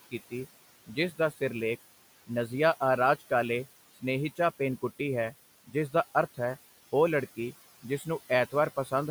ਕੀਤੀ ਜਿਸ ਦਾ ਸਿਰਲੇਖ ਨਜਿਆਆਰਾਝਕਾਲੇ ਸਨੇਹੀਚਾ ਪੇਨਕੁੱਟੀ ਹੈ, ਜਿਸਦਾ ਅਰਥ ਹੈ ਉਹ ਲੜਕੀ ਜਿਸਨੂੰ ਐਤਵਾਰ ਪਸੰਦ